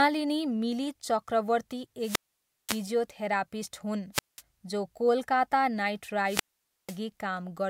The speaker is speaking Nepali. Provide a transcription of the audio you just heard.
मृणालिनी मिली चक्रवर्ती फिजियोथेरापिस्ट हुन् जो कोलकाता नाइट लागि काम